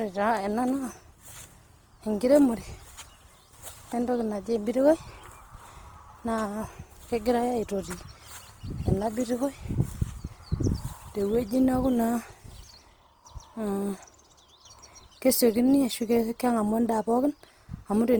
taa ena naa enkiremore entoki anjii eibiriwie naa kegiria aitori ena biriwie te weji neaku naa kesiokini ashu keng'amu indaa pookin amu